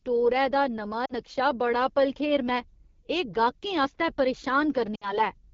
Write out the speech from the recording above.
स्टोरै दा नमां नक्शा बड़ा भलखेरमां ऐ। एह् गाह्कें आस्तै परेशान करने आह्‌ला ऐ।